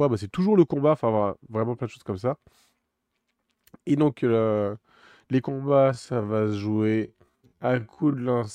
bah, c'est toujours le combat. Enfin, vraiment plein de choses comme ça. Et donc, les combats, ça va se jouer à coup de lancer